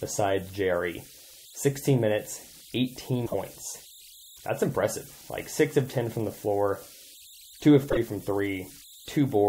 besides Jerry 16 minutes, 18 points. That's impressive. Like six of 10 from the floor, two of three from three, two